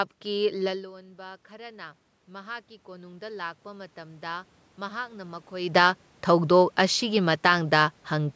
ꯑꯔꯕꯀꯤ ꯂꯂꯣꯟꯕ ꯈꯔꯅ ꯃꯍꯥꯛꯀꯤ ꯀꯣꯅꯨꯡꯗ ꯂꯥꯛꯄ ꯃꯇꯝꯗ ꯃꯍꯥꯛꯅ ꯃꯈꯣꯏꯗ ꯊꯧꯗꯣꯛ ꯑꯁꯤꯒꯤ ꯃꯇꯥꯡꯗ ꯍꯪꯈꯤ꯫